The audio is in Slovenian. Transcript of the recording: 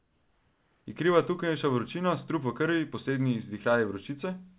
Je kriva tukajšnja vročina, strup v krvi, poslednji izdihljaji vročice.